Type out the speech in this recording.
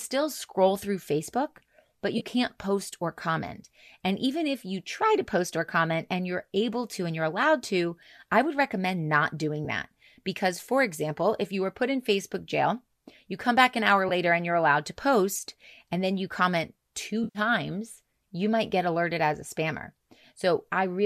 still scroll through Facebook, but you can't post or comment. And even if you try to post or comment and you're able to and you're allowed to, I would recommend not doing that. Because, for example, if you were put in Facebook jail, you come back an hour later and you're allowed to post, and then you comment two times, you might get alerted as a spammer. So I really